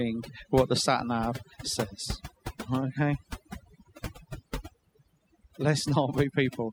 what the sat nav says. Okay, let's not be people